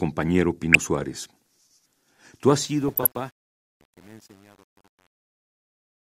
compañero Pino Suárez. Tú has sido, papá, el que me ha enseñado a ser un varón cabal,